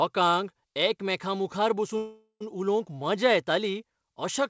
लोकांक एकमेकांमुखार बसून उलोवंक मजा येताली अशा